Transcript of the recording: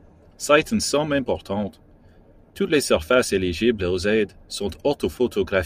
C’est une somme importante ! Toutes les surfaces éligibles aux aides sont orthophotographiées.